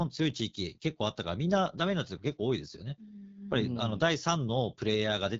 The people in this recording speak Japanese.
本強い地域結構あったからみんなダメになってる結構多いですよね。やっぱりあの第3のプレイヤーが出